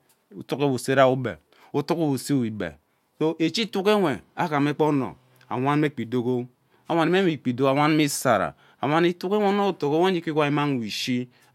itigi wo use rai ube, utigi usei gee ebee so echi itigi we augha mme kpa ono awanme kpa idogo iwani mme kpa idogo awane gbaa isara awen itigi nwe ono we nwe ono nwe itigi wo ngee ike igwai immang wo gba ishi